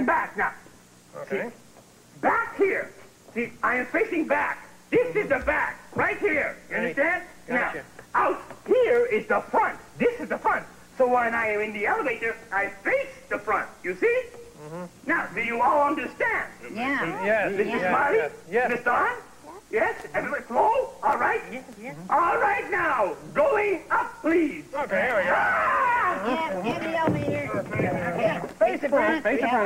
back. Now. Okay. See, back here. See, I am facing back. This is the back, right here. You understand? and I are in the elevator, I face the front, you see? Mm -hmm. Now, do you all understand? Yeah. Yes. Mrs. Yes. Marty? Yes. Mr. On? Yes? Everybody flow? All right? Yes, yes. Mm-hmm. All right now, going up, please. Okay, here we go. Ah! Yeah, in the elevator. Yeah. Face the front. Face the front,